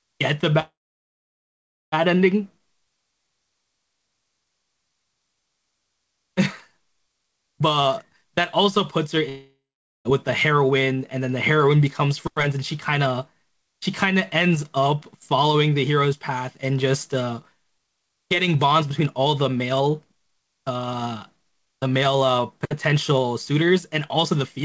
get the bad ending. But that also puts her in with the heroine, and then the heroine becomes friends, and she kind of she kind of ends up following the hero's path and just uh, getting bonds between all the male uh the male uh, potential suitors and also the female